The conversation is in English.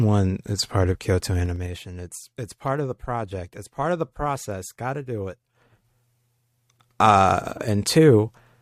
one it's part of kyoto animation it's it's part of the project it's part of the process gotta do it uh and two